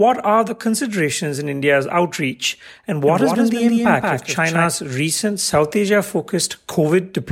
What are the considerations in India's outreach, and what has been the impact of China's recent South Asia focused COVID